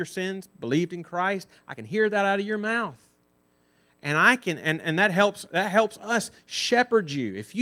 your sins, believed in Christ. I can hear that out of your mouth. And I can and, and that helps that helps us shepherd you. If